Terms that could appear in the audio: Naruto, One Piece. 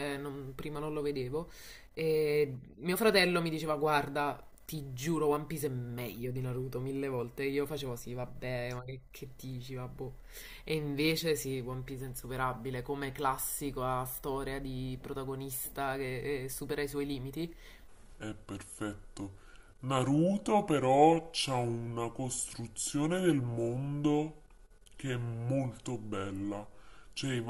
non- prima non lo vedevo, e mio fratello mi diceva guarda, ti giuro One Piece è meglio di Naruto mille volte, e io facevo sì, vabbè, ma che, che dici, vabbè. E invece sì, One Piece è insuperabile, come classico, ha storia di protagonista che eh, supera i suoi limiti. È perfetto. Naruto però c'ha una costruzione del mondo che è molto bella, cioè i